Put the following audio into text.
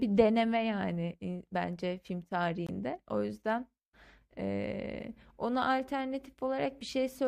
bir deneme yani in- bence film tarihinde o yüzden e, ona alternatif olarak bir şey